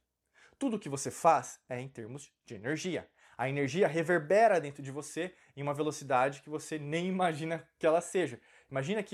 Tudo que você faz é em termos de energia. A energia reverbera dentro de você em uma velocidade que você nem imagina que ela seja. Imagina que,